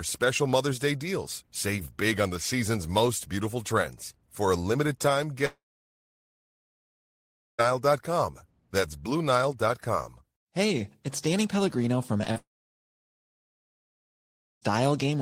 special Mother's Day deals. Save big on the season's most beautiful trends. For a limited time, get Bluenile.com. That's Bluenile.com. Hey, it's Danny Pellegrino from Everything style game